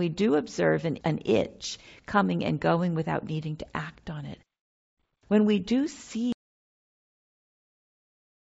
we do observe an, an, itch coming and going without needing to act on it, when we do see